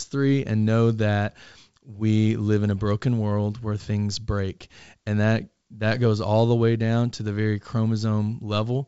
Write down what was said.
three and know that we live in a broken world where things break, and that that goes all the way down to the very chromosome level